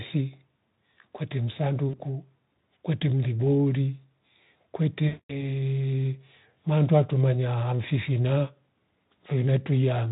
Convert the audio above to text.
kwete msanduku, kwete mlibori, kwete mandu atu manya alfifina fivina tuya ya